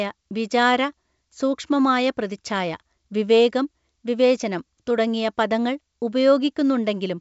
വിചാര (സൂക്ഷ്മമായ പ്രതിച്ഛായ), വിവേകം (വിവേചനം) തുടങ്ങിയ പദങ്ങൾ ഉപയോഗിക്കുന്നുണ്ടെങ്കിലും